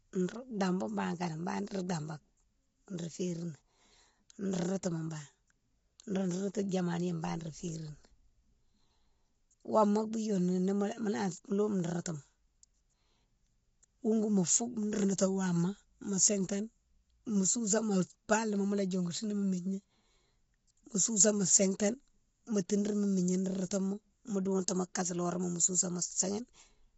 Dambou banne kanak, banne nro dambak nro férine roudoutouma banne, nro roudoutou diamaliyan banne nro férine, woma biyoni ni mo lome roudoutouma wougou mo foug, roudoutoutou wama mo sitane mo sousa mo balima mola yongoutini migha, mo sousa mo sitane mo tidrini migna roudoutouma mo doutouni mo kasiloréma mo sousa mo siyine